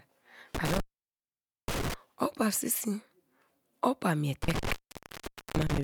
o passi opa miete